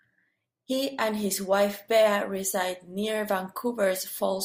He and his wife Bea reside near Vancouver's False